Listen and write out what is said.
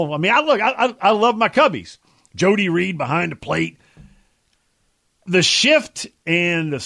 I mean, I look, I, I, I love my Cubbies. Jody Reed behind the plate. The shift and the